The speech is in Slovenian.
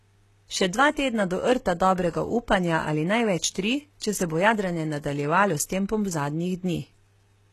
Še dva tedna do Rta dobrega upanja ali največ tri, če se bo jadranje nadaljevalo s tempom zadnjih dni.